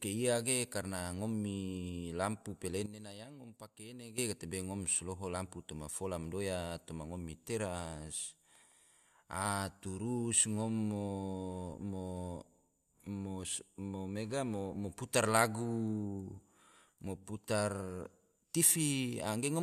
ia ge karna ngom mi lampu pln gena yang, dadi ngom pake ene ge gatebe ngom so loho lampu toma fola ma doya, ngom mi teras, a turus ngom mo putar lagu, mo putar tv, a ge ngom